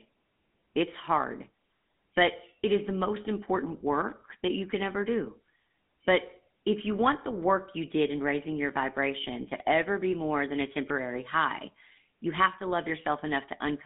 it's hard, but it is the most important work that you can ever do. But if you want the work you did in raising your vibration to ever be more than a temporary high, you have to love yourself enough to